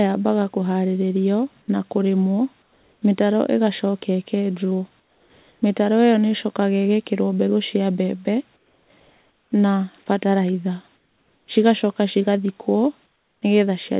yambaga kũharĩrĩrio na kũrĩmwo, mĩtaro ĩgacoka ĩkenjwo. Mĩtaro-ĩyo nĩ ĩcokaga ĩgekĩrwo mbegũ cia mbembe na bataraitha. Cigacoka cigathikwo, nĩgetha